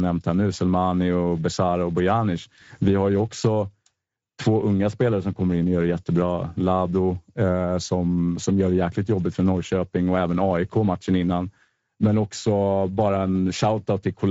nämnt här nu, Selmani, och Besara och Bojanic. Vi har ju också två unga spelare som kommer in och gör det jättebra. Lado eh, som, som gör det jäkligt jobbigt för Norrköping och även AIK matchen innan. Men också bara en shout-out till